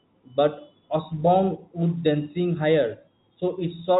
But Osbourne would then sing higher so it sort